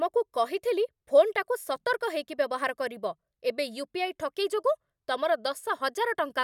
ତୁମକୁ କହିଥିଲି ଫୋନ୍‌ଟାକୁ ସତର୍କ ହେଇକି ବ୍ୟବହାର କରିବ । ଏବେ ୟୁପିଆଇ ଠକେଇ ଯୋଗୁଁ ତମର ଦଶ ହଜାର ଟଙ୍କା